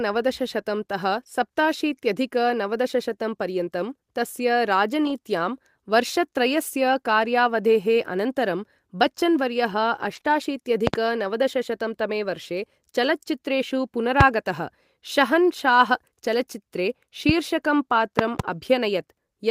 नवदशशतं तः सप्ताशीत्यधिक नवदशशतं पर्यन्तं तस्य राजनीत्यां वर्षत्रयस्य कार्यावधेः अनन्तरं, बच्चन् वर्यः अष्टाशीत्यधिक नवदशशतं तमे वर्षे चलच्चित्रेषु पुनरागतः, शहन् शाह् चलच्चित्रे शीर्षकं पात्रम् अभ्यनयत्,